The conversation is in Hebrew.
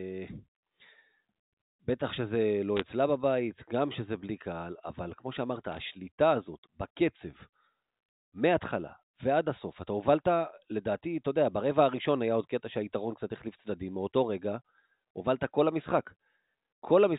בטח שזה לא אצלה בבית, גם שזה בלי קהל, אבל כמו שאמרת, השליטה הזאת בקצב, מההתחלה ועד הסוף, אתה הובלת, לדעתי, אתה יודע, ברבע הראשון היה עוד קטע שהיתרון קצת החליף צדדים, מאותו רגע הובלת כל המשחק. כל